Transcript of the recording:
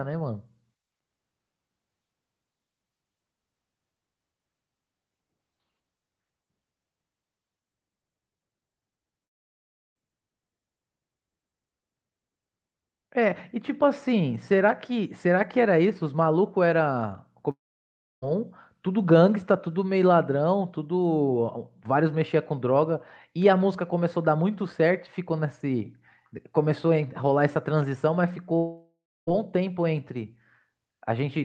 né, mano? É, e tipo assim, será que será que era isso? Os malucos era começou som, tudo gangsta, tudo meio ladrão, tudo vários mexia com droga e a música começou a dar muito certo, ficou nesse começou a en- rolar essa transição, mas ficou bom tempo entre a gente